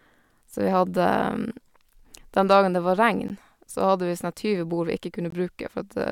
så vi hadde Dem dagene det var regn, så hadde vi sånn der tyve bord vi ikke kunne bruke, for at